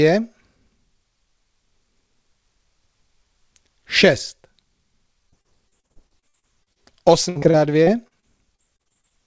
dvě. Šest. Osmkrát dvě.